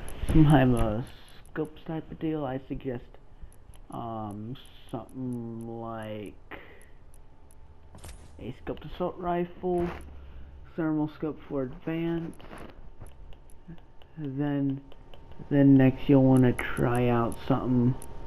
Sometime a scope sniper deal, I suggest um, something like a scoped assault rifle thermal scope for advanced. Then, then next you'll want to try out something